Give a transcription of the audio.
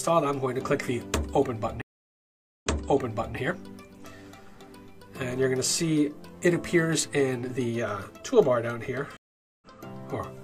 installed, I'm going to click the open button here. And you're going to see it appears in the uh, toolbar down here, or